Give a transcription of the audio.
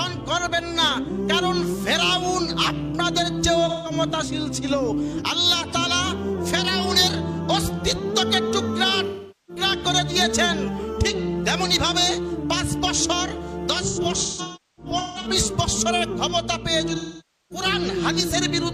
করবেন না কারণ ফেরাউন আপনাদের চেয়েও ক্ষমতাশীল ছিল আল্লাহ তালা ফেরাউনের অস্তিত্বকে টুকরা করে দিয়েছেন ঠিক তেমনইভাবে পাঁচ বছর দশ বছর পনেরো বিশ বছরের ক্ষমতা পেয়ে কোরআন হাদিসের